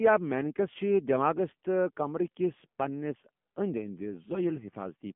یا مینَکٕس چھِ دؠماغَس تہٕ کَمرٕکِس پَنَس أندؠ أندؠ زٲیِل حِفاطتی